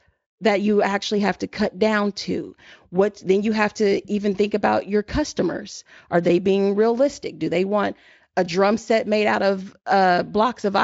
that you actually have to cut down to. What then you have to even think about your customers. Are they being realistic? Do they want a drum set made out of uh, blocks of